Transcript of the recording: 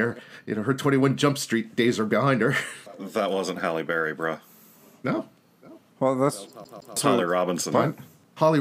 here? You know, her twenty one Jump Street days are behind her. That wasn't Halle Berry, bro. No. Well, that's Holly Robinson. Fine. Holly,